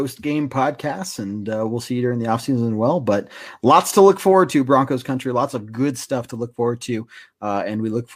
post game podcasts, and uh, we'll see you during the off season as well. But lots to look forward to, Broncos country. Lots of good stuff to look forward to, uh, and we look